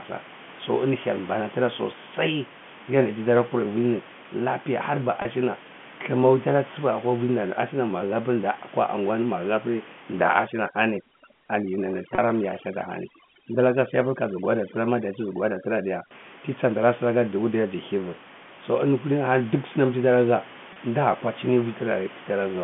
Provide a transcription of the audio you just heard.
kasa so ini thyal mbanatra sosai yanda titara korai vini lapiya harba ashina thma wai tina sha akwa vinda ai ashna mag lapr adani akwa anguwani maga hapr nda akwa anguwani mag hapri nda ashnakani yara miya lyati ahani ndlaka si apo kaz gwada tra ma da te gwada tra diya tiyi tsanta lar slake duku diya zhive so ini kulini ahani snam tiyi tara ha nda kwa chini vtra tiyi tara lawae